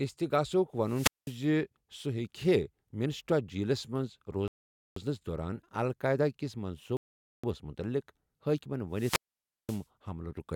استغاسہٕ ہٗك زِ سوٗ ہیكہے مِنِسوٹا جیلس منز روزنس دوران القاعدہ كِس منصوُبس مٗتعلق حٲكَمن ہملہٕ رٗكٲوِتھ